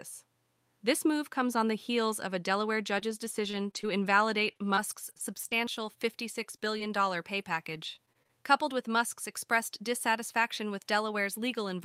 This move comes on the heels of a Delaware judge's decision to invalidate Musk's substantial $56 billion pay package, coupled with Musk's expressed dissatisfaction with Delaware's legal